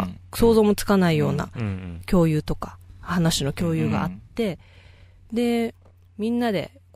想像もつかないような共有とか話の共有があって、で、みんなで、